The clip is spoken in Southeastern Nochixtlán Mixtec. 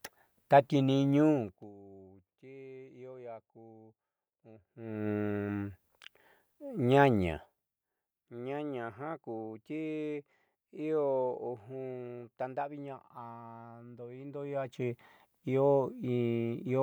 Tati niiñu kuti io iia ku ñaña ñaña jakuti io tandaaviina'ando indo iiaxi io in